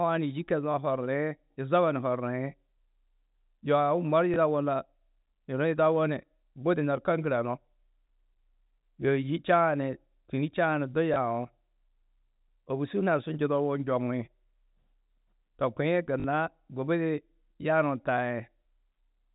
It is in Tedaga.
mohua ni yî kezuũ ni horiĩ, yuzogo ni horiĩ. Yoo aũ mor yida wolla yunu yidaũwo ni budi nerko ŋgirenú. Yoo yî čaã ni tûni čaã ni du yaú, ôbusu hunã su njudouwo njoŋi. To kuĩ gunna gubudi yanuũ taĩ.